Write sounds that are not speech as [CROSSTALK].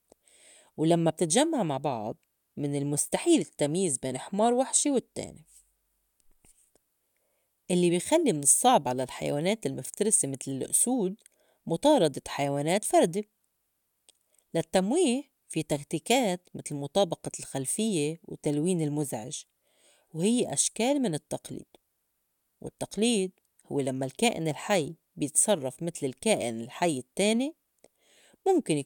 ولمّا بتتجمّع مع بعض من المُستحيل التميز بين حمار وحشي والتّاني [NOISE] الّي بي خلّي من الصّعب على الحيوانات المِفترسة متل الأسود مُطاردة حيوانات فردي. للتّمويه في تكتيكات متل مُطابقة الخلفيّة والتّلوين المُزعِج وهيّ أشكال من التّقليد والتّقليد هوّ لمّا الكائن الحي بيتصرّف متل الكائن الحي التّاني. مُمكن